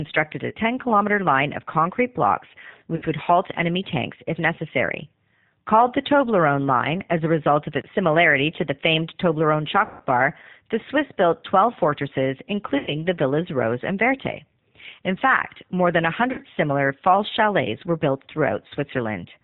constructed a 10 kilometer line of concrete blocks which would halt enemy tanks if necessary. Called the Toblerone Line as a result of its similarity to the famed Toblerone chocolate bar, the Swiss built 12 fortresses, including the villas Rose and Verte. In fact, more than 100 similar false chalets were built throughout Switzerland.